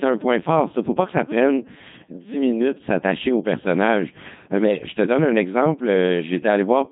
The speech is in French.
un point fort. Ça, faut pas que ça prenne dix minutes s'attacher au personnage. Euh, mais je te donne un exemple. Euh, j'étais allé voir